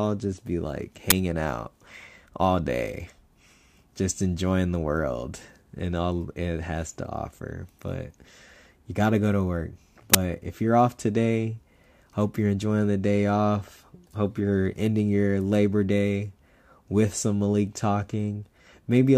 all just be like hanging out all day, just enjoying the world and all it has to offer. But you got to go to work. But if you're off today, hope you're enjoying the day off. Hope you're ending your Labor Day with some Malik talking, maybe a